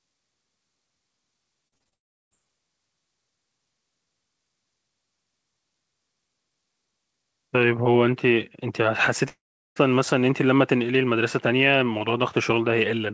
طيب هو انت انت حسيتي اصلا مثلا ان انت لما تنقلي المدرسه تانية موضوع ضغط الشغل ده هيقل انا